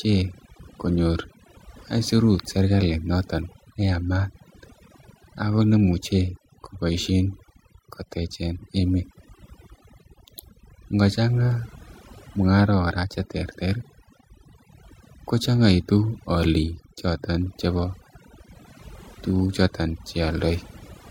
konyor aisurut serkali neyamaat ak negimuche kotechen emet. Ingochang'a mung'arok kora cheterter ih , kochangaitu alik chebo tuguk choton chealdai.